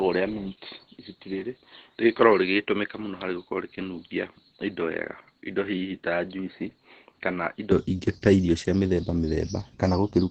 rĩa [cs mint, ihuti rĩrĩ, rĩkoragũo rĩgĩtũmĩka mũno harĩ gũkorũo rĩgĩkĩnungia, indo wega, indo hihi ta juice kana indo ingĩ ta irio cia mĩthemba mĩthemba mĩthemba, kana gũkĩruga